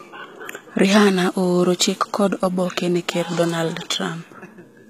Rihanna ooro chik kod oboke ne ker Donald Trump.